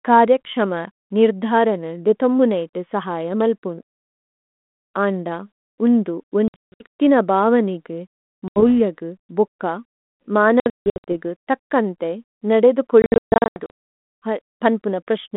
കര്യക്ശമ നിര്ധരനു ദേതുമ്ബുനേതേ സഹയമല്പുനു। അന്ദ, ഉന്ദു ഓന്ജി വേക്തിന ബാവനിഗു മൌല്യഗു ബുക മാനവിയതേഗു തക്കന്തേ നദേദുകോല്ലുനാന്ദു പന്പുന പ്രശ്നേ